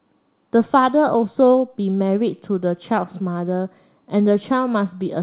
the father also be married to the child's mother and the child must be a